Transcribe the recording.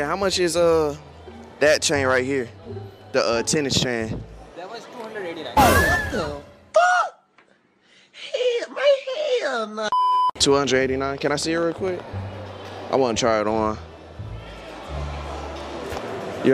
how much is uh that chain right here? The uh, tennis chain. That was 289. What the fuck? Hell, my hell no. 289. Can I see it real quick? I want to try it on. You